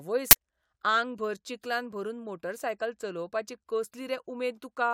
आवयस, आंगभर चिकलान भरून मोटारसायकल चलोवपाची कसली रे उमेद तुका?